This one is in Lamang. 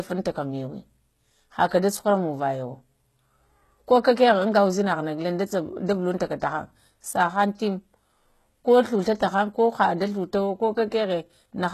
funtaka mawa haka da cuhura munvayo, ko kakəha ansa ushinhahaha na vulunta ka tahaŋ sa timə taghaə, ko ghlullah tahanga ko ka da ghlaha tawo ko kakahe na